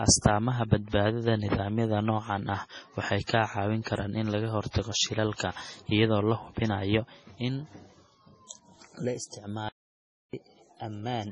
astaamaha badbaadada nidaamyada noocan ah waxay kaa caawin karaan in laga hortago shilalka, iyadoo la hubinayo in isticmaalayaa ammaan